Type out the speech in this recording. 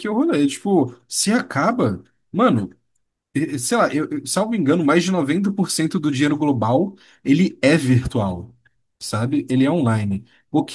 que é o rolê, tipo, se acaba, mano, eh, sei lá, eu, eu- salvo engano, mais de 90% do dinheiro global, ele é virtual, sabe? Ele é online.